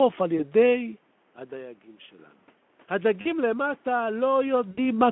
על ידי הדייגים שלנו. הדגים למטה לא יודעים מה